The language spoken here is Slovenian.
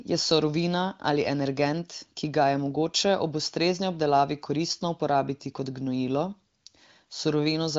je surovina ali energent, ki ga je mogoče ob ustrezni obdelavi koristno uporabiti kot gnojilo, surovino